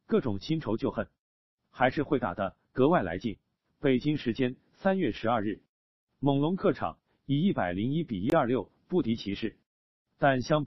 各种新仇旧恨，还是会打得格外来劲。北京时间三月十二日，猛龙客场以一百零一比一二六不敌骑士，但相